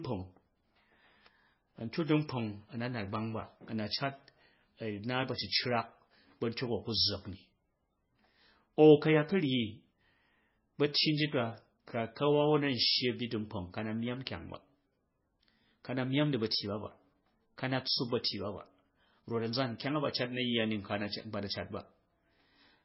du̱nkpong, a̱ntyi du̱nkpong a̱r nat gbang ba, a na cat a̱ ku zzak ni, au ka̱yat ka̱ryyi ba̱tyi njit ba ku ka̱buwon an shyi a̱ byyi du̱nkpong ka na myamm kyang ba, ka na myamm di ba̱tyi ba ba ka na tsuup ba̱tyi ba ba rot a̱nzan kyang a ba cat na yya ni nkpa na̱ nkpa na cat ba